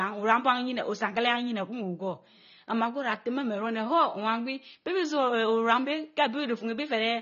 oran oran beh. iyieneh. Osanheleh ban oyieneh kun gwugwor. Amaa gwi orah tim emi erun eneh huh! owan gwi beh bi zi. Oran bi, keh bi fifun bi feh yeh,